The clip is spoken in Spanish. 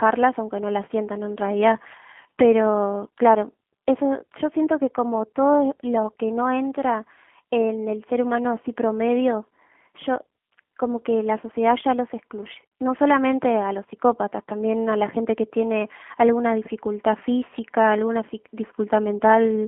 reflejarlas, aunque no las sientan en realidad. Pero claro, eso yo siento que como todo lo que no entra en el ser humano así promedio, yo como que la sociedad ya los excluye. No solamente a los psicópatas, también a la gente que tiene alguna dificultad física, alguna fi- dificultad mental